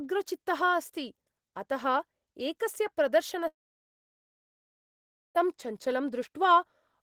एकाग्रचित्तः अस्ति । अतः एकस्य प्रदर्शनस्य तं चञ्चलं दृष्ट्वा